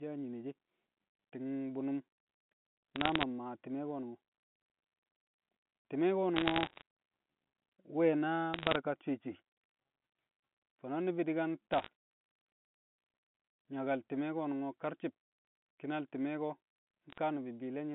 she̱ a nyine she̱, ti̱ng bu̱nu̱m na maa maa a ti̱me̱ ko̱nu̱ngo̱. Ti̱me̱ ko̱nu̱ngo̱ we̱ na barka swi̱i̱ swi̱i̱, fo̱no̱ ni̱bi̱ di̱ ka nta nyakal ti̱me̱ ko̱nu̱ngo̱ karci̱b, ki̱nal ti̱me̱ ko̱ nkaa ni̱bi̱ bi̱i̱le̱yi̱n